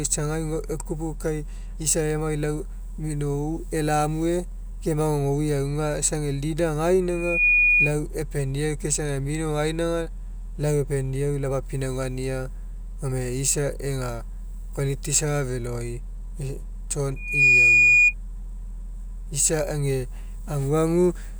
isagai guau ekupu kai isa emai lau minou ela'a mue ke magogou eauga isa ega leader gaina aga lau epeniau ke isa ega mino gaina aga lau epeniau lapapinaugania gome isa ega qualities aga feloi, john iniauma. Isa ega aguagu